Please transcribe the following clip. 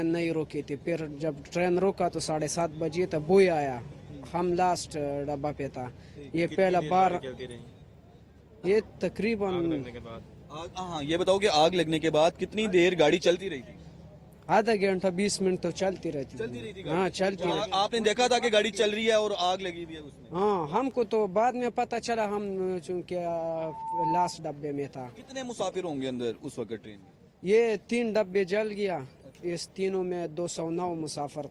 نہیں روکی تھی پھر جب ٹرین روکا تو ساڑھے سات بجے تب بوئی آیا ہم لاسٹ ڈبہ پہ تھا یہ پہلا بار یہ تقریباً ہاں، یہ بتاؤ کہ آگ لگنے کے بعد کتنی دیر گاڑی چلتی رہی تھی آدھا گھنٹہ بیس منٹ تو چلتی رہتی ہاں چلتی رہتی آپ نے دیکھا تھا کہ گاڑی چل رہی ہے اور آگ لگی بھی ہے اس میں ہاں ہم کو تو بعد میں پتہ چلا ہم چونکہ لاس ڈبے میں تھا کتنے مسافر ہوں گے اندر اس وقت ٹرین میں یہ تین ڈبے جل گیا اس تینوں میں دو سو نو مسافر